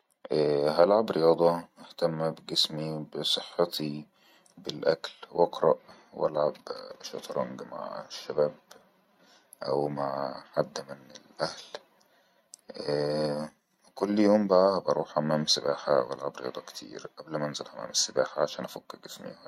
هلعب رياضة اهتم بجسمي بصحتي بالاكل و اقرأ و لعب شطرانج مع الشباب او مع حد من الاهل ءء لكل يوم بقى بروح حمام سباحة والعب رياضه كتير ئبل منزل حمام السباحة عشان افك جسمي